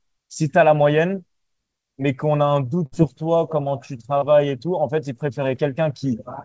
si t'as la moyenne, mais qu'on a un doute sur toi, comment tu travailles et tout, en fait, ils préféraient quelqu'un qui